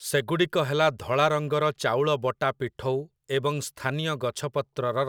ସେଗୁଡ଼ିକ ହେଲା ଧଳା ରଙ୍ଗର ଚାଉଳ ବଟା ପିଠଉ ଏବଂ ସ୍ଥାନୀୟ ଗଛପତ୍ରର